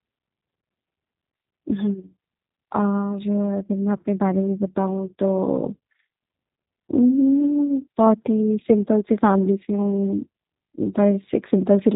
हम्म, और अगर मैं अपने बारे में बताऊं तो हम्म, बहुत ही सिंपल सी फैमिली से हूँ बस एक सिंपल सी